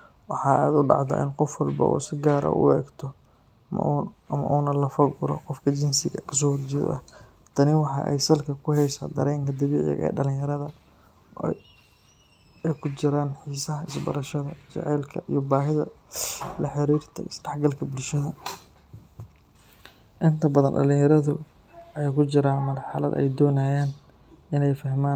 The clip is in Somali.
waxaa aad u dhacda in qof walba uu si gaar ah u eegto una lafa-guro qofka jinsiga ka soo horjeeda ah. Tani waxa ay salka ku haysaa dareenka dabiiciga ah ee dhalinyarada oo ay ku jiraan xiisaha isbarashada, jaceylka iyo baahida la xiriirta isdhexgalka bulshada. Inta badan dhalinyaradu waxay ku jiraan marxalad ay doonayaan inay fahmaan